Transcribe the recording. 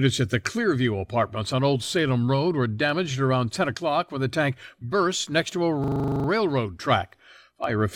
Units at the Clearview Apartments on Old Salem Road were damaged around 10 o'clock when the tank burst next to a railroad track. Fire